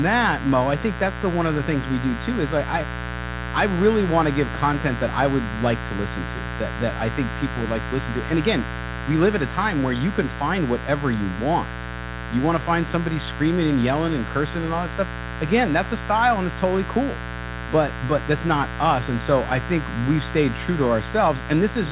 that, Mo, I think that's the one of the things we do too is like, I, I really want to give content that I would like to listen to that, that I think people would like to listen to. And again, we live at a time where you can find whatever you want you want to find somebody screaming and yelling and cursing and all that stuff. Again, that's a style and it's totally cool. But but that's not us. And so I think we've stayed true to ourselves. And this is